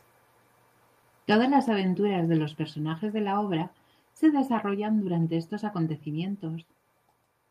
Todas las aventuras de los personajes de la obra, se desarrollan durante estos acontecimientos.